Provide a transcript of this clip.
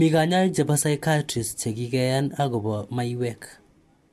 Mi kanyaik chebo pysichiatrists che kikeyan akoba maiyewk